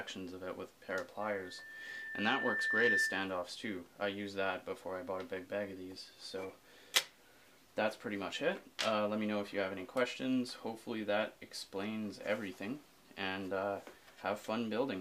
sections of it with a pair of pliers. And that works great as standoffs too. I used that before I bought a big bag of these. So that's pretty much it. Uh, let me know if you have any questions. Hopefully that explains everything. And uh, have fun building.